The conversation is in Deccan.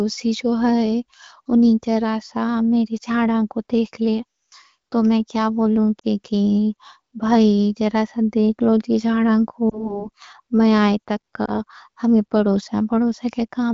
پڑوسی جو ہے، انہیں جرہ سا میری جھاڑاں کو دیکھ لے، تو میں کیا بولوں؟ بھائی، جرہ سا دیکھ لو جھاڑاں کو۔ میں آئے تک ہمیں پڑوسیاں کے کام